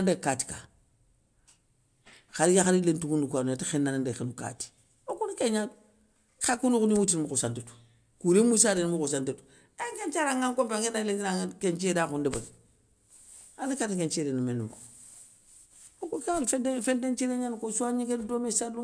ndaga kati ka, khar yakkhari léntougounou kouani nanti khénana ndaga khénou kati, okouna kégna tou, kha kou nokhodounŋwoutou mokhossou antatou, kou rémouy saréné mokhossou anta tou, ééhh anké nthiara anŋa nkompé anké nayilé tini anŋe kén nthiédakhou ndébérini, ane kate kén nthiédéné méndou mokho, okou kéyani fédé nthiré gnani ko ossouya gniguéné domé salou